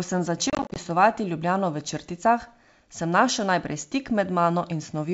sem začel opisovati Ljubljano v črticah, sem našel najprej stik med mano in snovjo,